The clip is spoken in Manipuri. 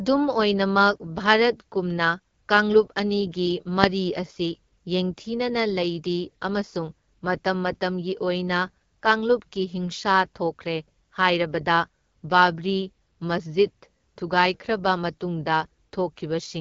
ꯑꯗꯨꯝ ꯑꯣꯏꯅꯃꯛ, ꯚꯥꯔꯠꯀꯨꯝꯅ, ꯀꯥꯡꯂꯨꯞ ꯑꯅꯤꯒꯤ ꯃꯔꯤ ꯑꯁꯤ ꯌꯦꯡꯊꯤꯅꯅ ꯂꯩꯔꯤ ꯑꯃꯁꯨꯡ ꯃꯇꯝ ꯃꯇꯝꯒꯤ ꯑꯣꯏꯅ ꯀꯥꯡꯂꯨꯞꯀꯤ ꯍꯤꯡꯁꯥ ꯊꯣꯛꯈ꯭ꯔꯦ ꯍꯥꯢꯔꯕꯗ ꯕꯥꯕ꯭ꯔꯤ ꯃꯁꯖꯤꯗ ꯊꯨꯒꯥꯢꯈ꯭ꯔꯕ ꯃꯇꯨꯡꯗ ꯊꯣꯛꯈꯤꯕꯁꯤꯡ꯫